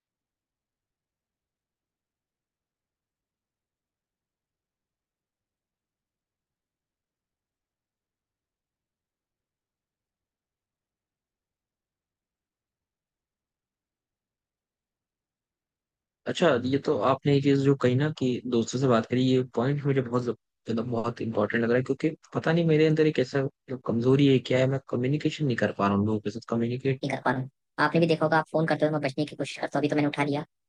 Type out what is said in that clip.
अच्छा ये तो आपने ये चीज जो कही ना कि दोस्तों से बात करी ये पॉइंट मुझे बहुत मतलब बहुत इंपॉर्टेंट लग रहा है क्योंकि पता नहीं मेरे अंदर एक ऐसा जो कमजोरी है क्या है मैं कम्युनिकेशन नहीं कर पा रहा हूँ लोगों के साथ कम्युनिकेट नहीं कर पा रहा हूँ आपने भी देखा होगा आप फोन करते हो मैं बचने की कोशिश करता हूँ अभी तो मैंने उठा लिया